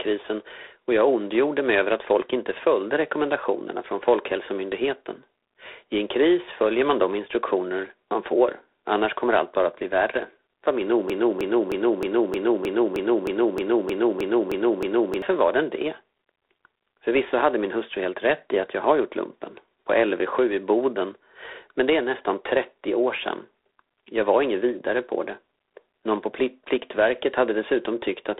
coronakrisen och jag ondgjorde mig över att folk inte följde rekommendationerna från Folkhälsomyndigheten. I en kris följer man de instruktioner man får, annars kommer allt bara att bli värre, var min omedelbara Varför var den det? Förvisso hade min hustru helt rätt i att jag har gjort lumpen, på LV7 i Boden, men det är nästan 30 år sedan jag var inget vidare på det. Någon på Pliktverket hade dessutom tyckt att